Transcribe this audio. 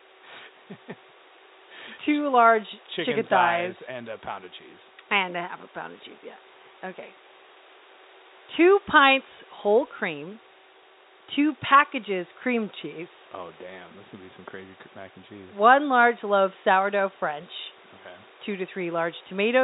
two large chicken, chicken thighs, thighs and a pound of cheese. And a half a pound of cheese, yeah. Okay. Two pints whole cream, two packages cream cheese. Oh damn, this is gonna be some crazy mac and cheese. One large loaf sourdough French. Okay. Two to three large tomatoes,